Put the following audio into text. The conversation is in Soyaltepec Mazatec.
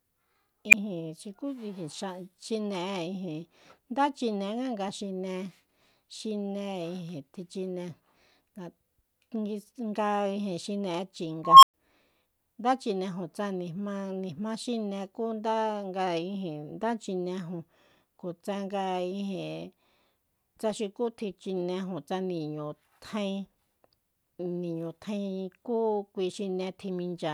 Ijin xuku xa xineꞌe ijin ndá chine nga xine- xine ijin tjichine nga nga xineꞌe chinga ndá chinejun tsa nijma nijma xine kú ndá nga ijin kú ndá chinejun kjutsa nga ijin tsa xukú tjichinejun tsa niñu tjain niñu tjain kú kui xine tjiminchare